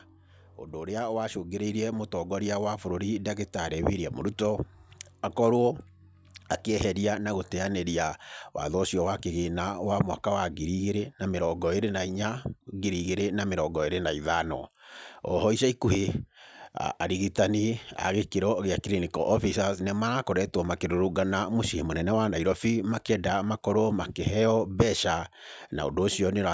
ũndũ ũrĩa wacũngĩrĩirie mũtongoria wa bũrũri ndagĩtarĩ William Ruto, akorwo akĩeheria na gũteanĩria watho ũcio wa kĩgĩna wa mwaka wa ngiri igĩrĩ na mĩrongo ĩrĩ na inya ngiri igĩrĩ na mĩrongo ĩrĩ na ithano. Oho ica ikuhĩ arigitani a gĩkĩro gĩa clinical officers nĩmarakoretwo makĩrũrũngana mũciĩ mũnene wa Nairobi makĩenda makorwo makĩheywo mbeca, na ũndũ ũcio